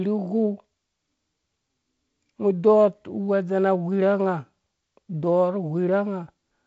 uwɔu ungo udɔɔr angwɛdzen na agwirha unga udɔɔr ugwirha unga udɔɔ ugwirha ungaru